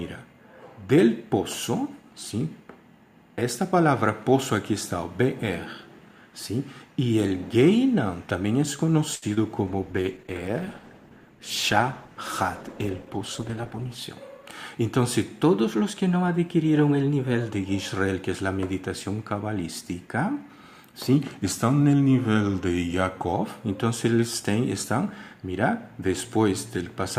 mira, del pozo, ¿sí? Esta palabra pozo aquí está, BR, ¿sí? Y el Geinan también es conocido como BR Shahat, el pozo de la punición. Entonces, todos los que no adquirieron el nivel de Israel, que es la meditación cabalística, ¿sí? están en el nivel de Jacob, entonces están, mira, después del pasar